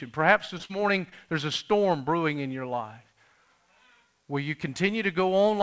Perhaps this morning there's a storm brewing in your life. Will you continue to go on